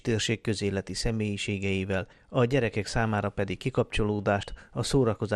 kistérség közéleti személyiségeivel, a gyerekek számára pedig kikapcsolódást, a szórakozás